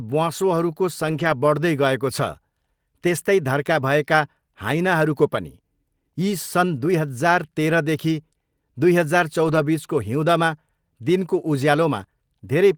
ब्वाँसोहरूको सङ्ख्या बढ्दै गएको छ, त्यस्तै धर्का भएका हाइनाहरूको पनि। यी सन् सन् दुई हजार तेह्रदेखि दुई हजार चौधबिचको हिउँदमा दिनको उज्यालोमा